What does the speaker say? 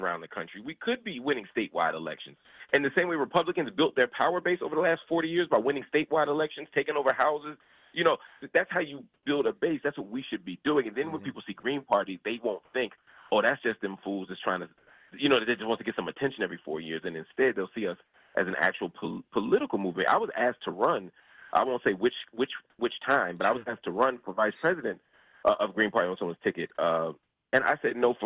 around the country. We could be winning statewide elections. And the same way Republicans built their power base over the last 40 years by winning statewide elections, taking over houses, you know, that's how you build a base. That's what we should be doing. And then mm-hmm. when people see Green Party, they won't think, "Oh, that's just them fools that's trying to you know, they just want to get some attention every four years, and instead they'll see us as an actual pol- political movement. I was asked to run I won't say which which which time, but I was asked to run for vice president uh, of Green Party on someone's ticket, uh, and I said no for